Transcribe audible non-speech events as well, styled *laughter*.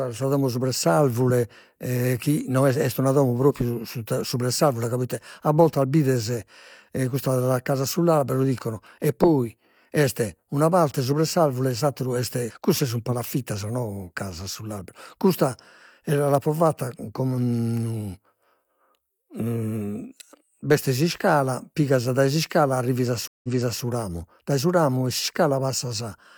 sa domo supra a s'arvure e chi no est una domo sutta supra a s'arvure ca proite a boltas bides e custas casa sull'albero dicono e poi est una parte supra s'arvure e s'atteru est, cussas sun palafittas no casa sull'albero, custa eo l'apo fatta con *hesitation* b'est s'iscala, pigas dai s'iscala e arrivis a su ramu, dai su ramu 'e s'iscala passas a